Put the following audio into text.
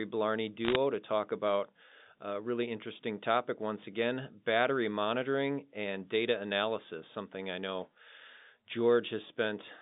Blarney duo to talk about a really interesting topic once again battery monitoring and data analysis, something I know George has spent